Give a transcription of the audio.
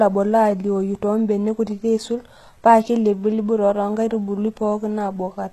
irbulabul aalioyu too mbenek kutitik aisul, paa kelibilibu taa enkaitubului pooki nabokata.